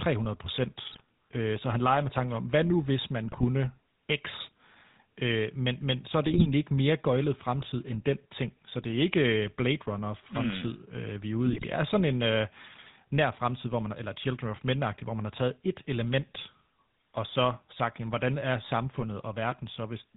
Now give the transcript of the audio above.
300 procent. Øh, så han leger med tanken om, hvad nu hvis man kunne X? Øh, men, men så er det egentlig ikke mere gøjlet fremtid end den ting. Så det er ikke øh, Blade Runner fremtid, mm. øh, vi er ude i. Det er sådan en øh, nær fremtid, hvor man, eller Children of men hvor man har taget et element, og så sagt, jamen, hvordan er samfundet og verden så, hvis,